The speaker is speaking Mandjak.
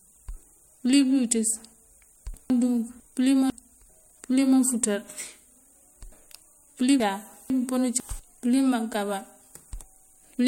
pёlí bёwiţёs, pёlí mandúunk, pёlí manfuţar, pёlí pёpёn ucáak, pёlí mangámbar, pёlí